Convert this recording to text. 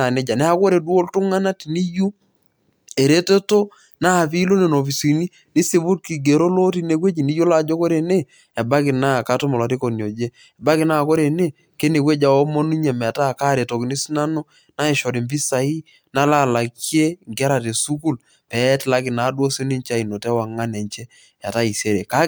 naa neija neeku ore ilttung'anak teneyieu eretoto naa piilo nena ofisini nisipu ilkigerot lootii inewueji niyiolou ajo ore ene ebaiki naa katum olarikoni oje, ebaiki naa ore ene enewueji aomonunyie metaa kaaretokini sinanu naishori impisaai nalo alakie nkera tesukuul pee etilaki naa duo sininche aanoto ewang'an enye etaisere, kake